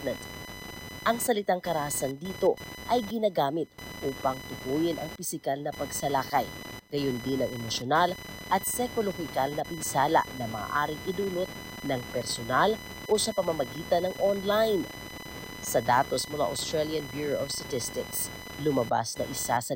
– ang salitang karahasan dito ay ginagamit upang tukuyin ang pisikal na pagsalakay, gayon din ang emosyonal at sekulohikal na pinsala na maaaring idulot ng personal o sa pamamagitan ng online. Sa datos mula Australian Bureau of Statistics, lumabas na isa sa